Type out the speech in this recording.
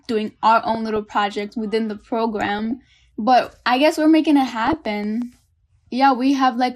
doing our own little project within the program but i guess we're making it happen yeah we have like